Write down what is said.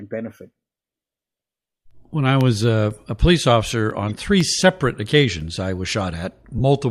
and benefit when I was a, a, police officer on three separate occasions, I was shot at multiple